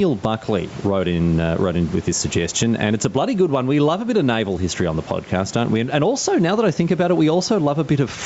Buckley wrote in uh, wrote in with this suggestion, and it's a bloody good one. We love a bit of naval history on the podcast, don't we? And also, now that I think about it, we also love a bit of